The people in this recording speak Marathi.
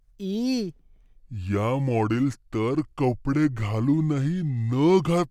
ई! या मॉडेल्स तर कपडे घालूनही न